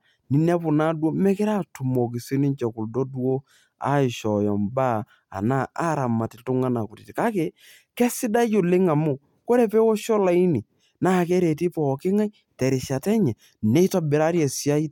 neeku naduoo megira atumoki sii ninche kuldo duo aishoyo baa anaa aaramat iltunganak kake kesidai oleng amu, ore peoshi olaini naa kereti pooking'ae, terishata enye neitobirari esiai